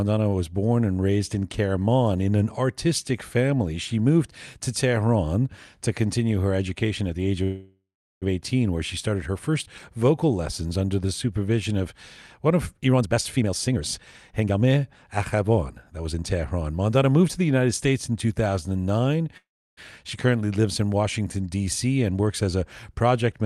Mandana was born and raised in Kerman in an artistic family. She moved to Tehran to continue her education at the age of 18, where she started her first vocal lessons under the supervision of one of Iran's best female singers, Hengameh Akhavan, that was in Tehran. Mandana moved to the United States in 2009. She currently lives in Washington, D.C., and works as a project